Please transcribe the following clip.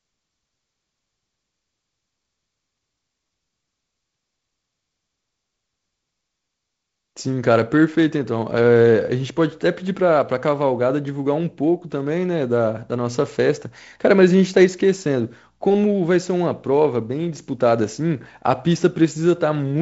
Sim, cara, perfeito então. Eh, a gente pode até pedir para para Cavalgada divulgar um pouco também, né, da, da nossa festa. Cara, mas a gente está esquecendo. Como vai ser uma prova bem disputada assim, a pista precisa estar muito,